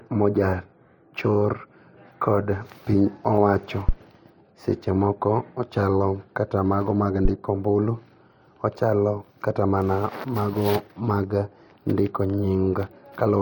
moja chor kod piny owacho sechemoko ochalo kata mago mag ndiko ombulu . Ochalo kata mana mago mag ndiko nying kaluore